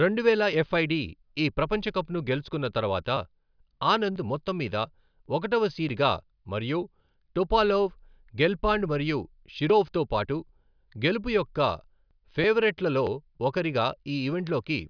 రెండువేల ఎఫ్ఐడీ ఈ ప్రపంచ కప్ను గెలుచుకున్న తరువాత, ఆనంద్ మొత్తం మీద ఒకటవ సీడ్ గా మరియు టోపాలోవ్, గెల్ఫాండ్ మరియు షిరోవ్తో పాటు గెలుపు యొక్క ఫేవరేట్లలో ఒకరిగా ఈ ఈవెంట్లోకి